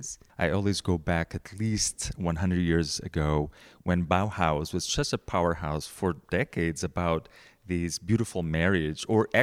I always go back at least 100 years ago when Bauhaus was just a powerhouse for decades about these beautiful marriage, or